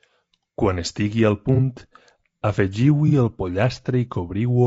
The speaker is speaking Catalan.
Quan estigui al punt, afegiu-hi el pollastre i cobriu-ho